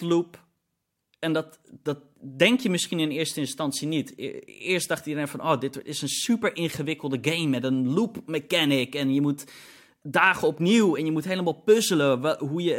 Deathloop, en dat, dat denk je misschien in eerste instantie niet. E-, eerst dacht iedereen van, oh, dit is een super ingewikkelde game met een loop mechanic. En je moet dagen opnieuw en je moet helemaal puzzelen hoe je